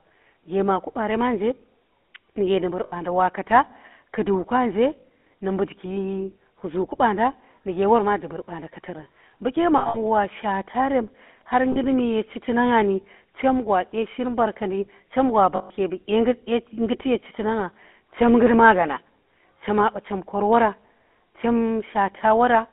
gemaku ɓarem anje ndike dumbur ɓanda wa kata ndi mutki ndi ghuzuku ɓanda ndike war ma dumbur ɓanda kataran mbu ke magham wa shwatarem har gut mi ya chitti nanga ni chem gwa ƙye shir mbar kandi cham gwa barke ndi gutti ye chitti nangan cham gutt ma gana chama ɓa cham gut wara chem shwata wara